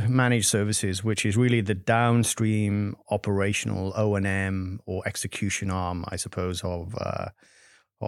managed services, which is really the downstream operational O and M or execution arm, I suppose, of uh,